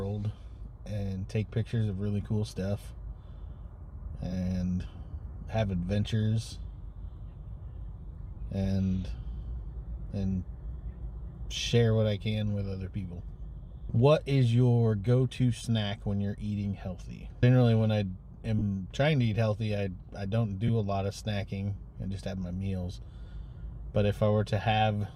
world and take pictures of really cool stuff and have adventures and and share what I can with other people. What is your go-to snack when you're eating healthy? Generally when I am trying to eat healthy, I I don't do a lot of snacking. I just have my meals. But if I were to have